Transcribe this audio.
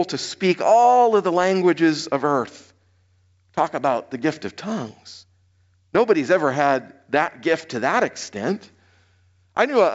to speak all of the languages of earth Talk about the gift of tongues. Nobody's ever had that gift to that extent. I knew a,